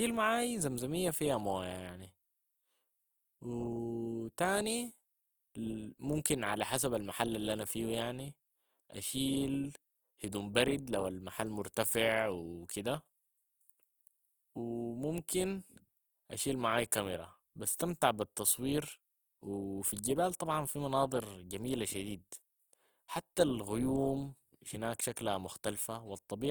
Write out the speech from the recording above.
معاي زمزمية فيها موية يعني و- تاني ل- ممكن على حسب المحل الانا فيهو يعني اشيل هدوم برد لو المحل مرتفع و كده و ممكن اشيل معاي كاميرا، بستمتع بالتصوير و في الجبال طبعا في مناظر جميلة شديد، حتى الغيوم هناك شكلها مختلفة و الطبيعة،